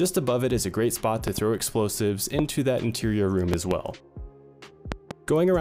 Just above it is a great spot to throw explosives into that interior room as well. Going